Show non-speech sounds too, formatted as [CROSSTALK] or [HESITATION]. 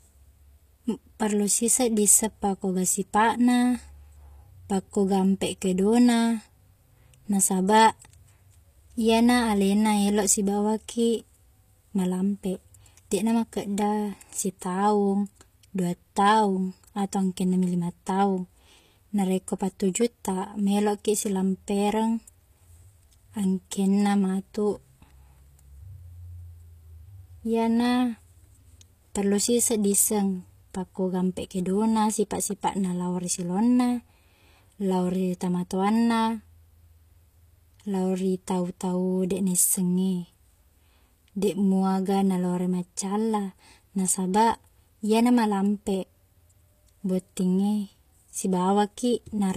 Em- perlu siseng diisseng pakkuga sipaqna, pakkuga ampeq kedona. Nasabaq, iyena alena eloq sibawaki malampeq. Deqna makkedda sitaung, duattaung, atau angkennami limattaung. Narekko pattujuttaq maelokkiq silampereng, angkenna matuq, [HESITATION] iyena perlu siseng diisseng pakkuga ampek kedona, sipaq-sipaqna lao ri silongna, lao ri tomatoanna, lao ri tau-tau deq nissengngi. Deq muaga naloreng maccalla, nasabaq, iyena malampe bottingnge, sibawaki